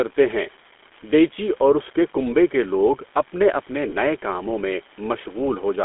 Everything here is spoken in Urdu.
گزرتے ہیں، دیچی اور اسکے کنبہ کے لوگ اپنے اپنے نئے کاموں میں مشغول ہو